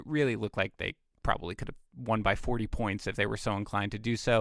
really looked like they probably could have won by 40 points if they were so inclined to do so.